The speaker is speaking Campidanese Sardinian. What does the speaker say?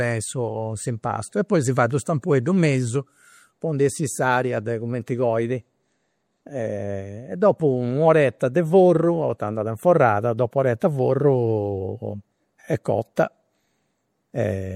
beni s'impastu, e poi si fait u' stampueddu in mesu po ndi 'essì s'aria de cumenti coit. e dopu u'oretta de forru, poita andat inforrada, dopu u'orett'e forru est cotta